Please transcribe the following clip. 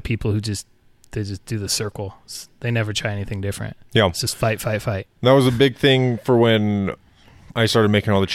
people who just they just do the circle. They never try anything different. Yeah, it's just fight, fight, fight. That was a big thing for when I started making all the